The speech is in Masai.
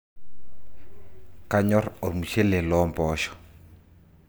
kanyorr olumushele loompoosho